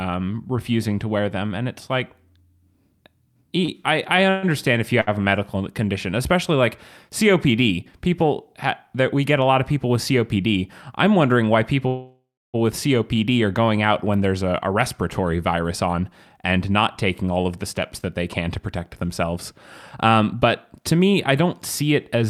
um, refusing to wear them. And it's like, I, I understand if you have a medical condition, especially like COPD. People ha- that we get a lot of people with COPD. I'm wondering why people with COPD are going out when there's a, a respiratory virus on and not taking all of the steps that they can to protect themselves. Um, but to me, I don't see it as